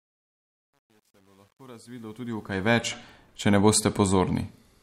Slabše počutje se bo lahko razvilo tudi v kaj več, če ne boste pozorni.